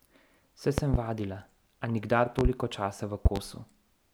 Saj sem vadila, a nikdar toliko časa v kosu.